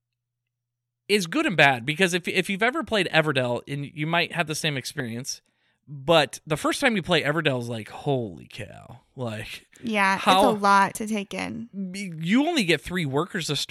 is good and bad because if if you've ever played Everdell, and you might have the same experience, but the first time you play Everdell is like, holy cow! Like, yeah, how, it's a lot to take in. You only get three workers to